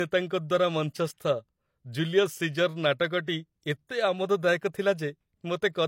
ଅଭିନେତାଙ୍କ ଦ୍ୱାରା ମଞ୍ଚସ୍ଥ 'ଜୁଲିୟସ୍ ସିଜର' ନାଟକଟି ଏତେ ଆମୋଦଦାୟକ ଥିଲା ଯେ ମୋତେ